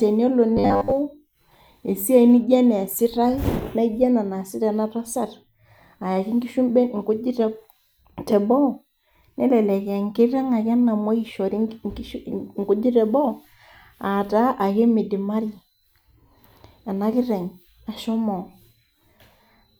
tenelo niaku esiai naijo ena easitai naa aayaki ngujit teboo nelelek engiteng ake namuoi ishori ngujit teboo aataa aimidimari ena kiteng ashomo